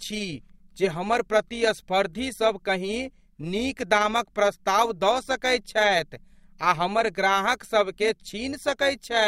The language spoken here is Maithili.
छी जे हमर प्रतिस्पर्धी सब कहीँ नीक दामक प्रस्ताव दऽ सकैत छथि आ हमर ग्राहकसभकेँ छीनि सकैत